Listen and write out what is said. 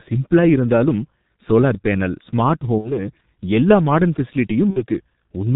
சிம்பிளா இருந்தாலும், solar panel, smart ஹோம்னு எல்லா மாடர்ன் ஃபெசிலிட்டியும் இருக்கு,